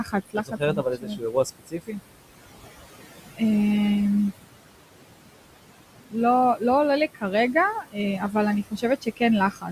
לחץ, לחץ. את זוכרת אבל איזשהו אירוע ספציפי? אמ, לא, לא עולה לא לי כרגע, אה, אבל אני חושבת שכן לחץ.